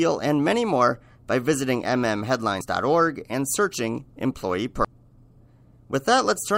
deal and many more by visiting mmheadlines.org and searching Employee Perks. With that, let's turn